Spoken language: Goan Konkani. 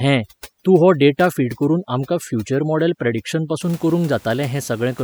हें, तूं हो डेटा फीड करून आमकां फ्युच्यर मॉडल प्रॅडिक्शनपासून करूंक जातालें हे सगळें